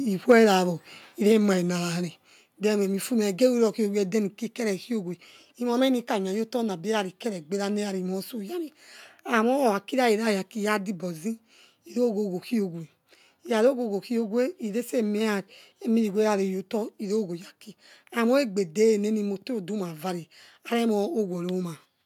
ikuerawo iremare narare then memifimia igerurokiowe edeni ke ikerekhowo imameni kaya yota abirarikeregbra nera rikere moiso yame amoh okhakira irayaki radi bezi irogho gho kiowe irarowowo kiowe iresi emirigherare yorto ino wo yaki amoigbede nenimoto duma vare aremo ogho ro ma.